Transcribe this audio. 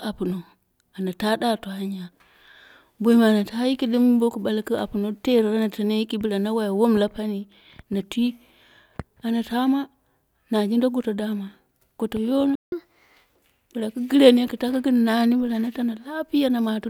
apɨno ana ta to anya boimi ana ta yiki ɗɨm boku apɨno na tano yiki teeta na wai wonla pani na twi, ana tama na jin da goto dama, goto yono bɨla ku gɨrene kɨ taku gɨn nani bɨba na tano lapiya na matina